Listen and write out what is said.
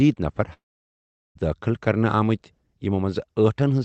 مزید نفر دٲخل كرنہٕ آمٕتہِ ، یِمو منزٕ ٲٹھن ہنز